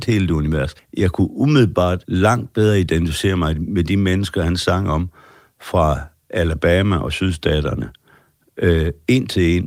hele det univers. Jeg kunne umiddelbart langt bedre identificere mig med de mennesker, han sang om fra Alabama og sydstaterne øh, en til en,